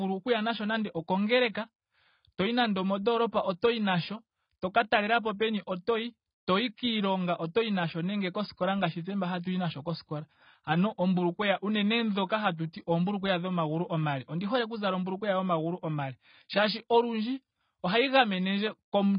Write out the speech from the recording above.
vulu okuya nasho nando okongeleka. toyi nando omondoolopa otoyi nasha. toka talelapo peni otoyi. toyi kiilonga otoyi nasho nenge koskola ngaashi tse mba hatauyi nasho koskola. Ombulukweya. unene dhoka hatuti oombulukweya dhomagulu omale. odhi hole okuzala ombulukweya yomagulu omale. shaashi olundji ohayi gamenendje